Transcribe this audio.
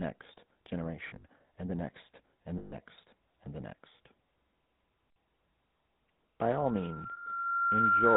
next generation and the next and next and the next by all means, enjoy